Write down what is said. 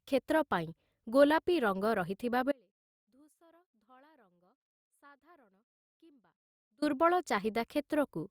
କ୍ଷେତ୍ର ପାଇଁ ଗୋଲାପୀ ରଙ୍ଗ ରହିଥିବା ଦୁର୍ବଳ ଚାହିଦା କ୍ଷେତ୍ରକୁ